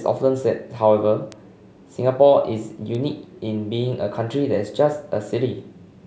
often said however Singapore is unique in being a country that's just a city